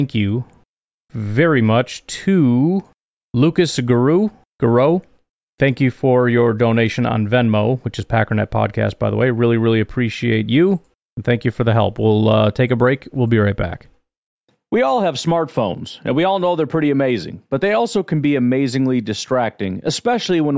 you very much to Lucas Guru, Guru, thank you for your donation on Venmo, which is Packernet Podcast, by the way. Really, really appreciate you. And thank you for the help. We'll uh, take a break. We'll be right back. We all have smartphones, and we all know they're pretty amazing, but they also can be amazingly distracting, especially when